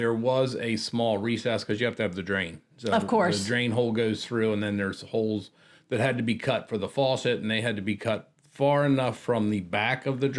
there was a small recess because you have to have the drain. So of course. The drain hole goes through, and then there's holes that had to be cut for the faucet, and they had to be cut far enough from the back of the